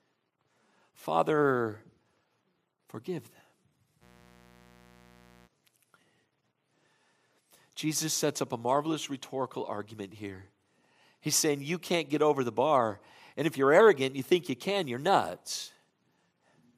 Father, forgive them Jesus sets up a marvelous rhetorical argument here. He's saying, You can't get over the bar. And if you're arrogant, and you think you can, you're nuts.